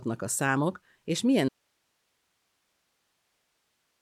a számok, és milyennek László,